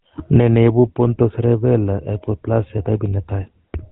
Nee neibu pontocerebellar hypoplasia taipit netaa